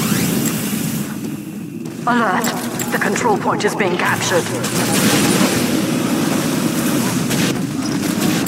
control point is being captured.